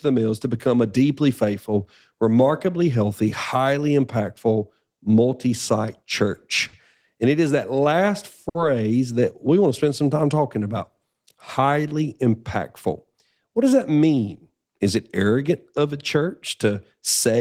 the Mill is to become a deeply faithful, remarkably healthy, highly impactful, multi site church. And it is that last phrase that we want to spend some time talking about highly impactful. What does that mean? Is it arrogant of a church to say